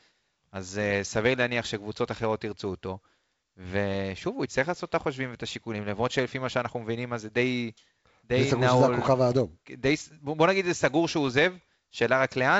אז uh, סביר להניח שקבוצות אחרות ירצו אותו. ושוב, הוא יצטרך לעשות את החושבים ואת השיקולים, למרות שלפי מה שאנחנו מבינים, אז זה די... די, זה נעול. זה סגור שזה הכוכב האדום. די, בוא נגיד זה סגור שהוא עוזב, שאלה רק לאן.